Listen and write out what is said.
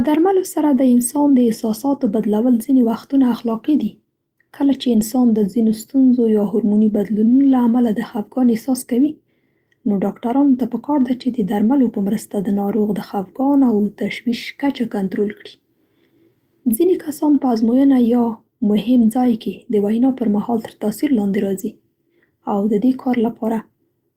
درملو سره د انسان د احساستو بدلول ځینې وختونه اخلاقي دي. کله چې انسان د ځینو ستونزو یا هورموني بدلونونو له امله د خفګان احساس کوي، نو ډاکترانو ته په کار ده چې د درملو په مرسته د ناروغ د خفګان او تشویش کچه کنترول کړي. ځینې کسان په ازموینه یا مهم ځای کې د وینا پر مهال تر تاثیر لاندې راځي او د دې کار لپاره